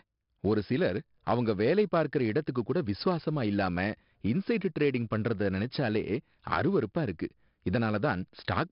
ஒரு சிலர் அவங்க வேலை பார்க்கற இடத்துக்கு கூட விசுவாசமா இல்லாம இன்சைடு டிரேடிங் பண்றத நினைச்சாலே அருவருப்பா இருக்கு, இதனால தான் ஸ்டாக்